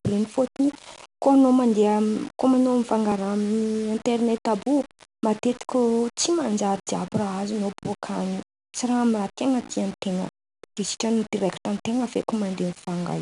iren̈y. Fôtony, mandeha koa an̈ao mivanga raha amin'internety àby io matetiky irô tsy manjary jiàby raha azon̈ao bôka an̈y. Tsy raha amy raha ten̈a tian-ten̈a.